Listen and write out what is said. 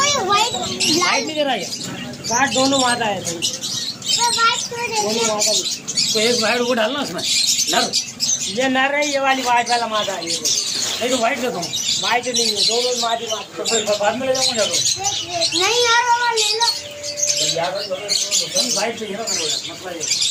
White light भी कर रहा है दोनों मार रहा है तो एक वाइट वो डालना उसमें नर ये नर है ये वाली वाइट वाला माता है तो। नहीं तो वाइट देता हूँ वाइट नहीं है दो रोज माँ तो फिर बाद में ले जाऊँ जा नहीं यार वो ले लो तो तो वाइट चाहिए ना मतलब